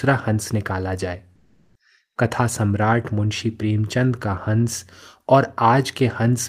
हंस निकाला जाए कथा सम्राट मुंशी प्रेमचंद का हंस और आज के हंस